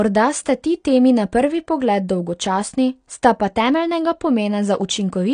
Morda sta ti temi na prvi pogled dolgočasni, sta pa temeljnega pomena za učinkovito